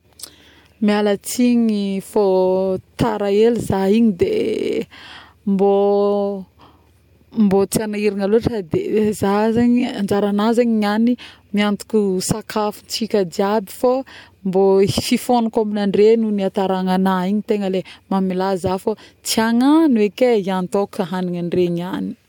mialatsigny fô tara hely za igny de mbô, mbô tsy agnahiragna lôtry de za zagny, anjaragna zagny niagny miantoky sakafotsika jiaby, fô mbô ifôgnako amin'andre noho ny ataragnana igny tegna le tegna mamelaha zah fô tsy agnano eky e entôhôko agninandre niagny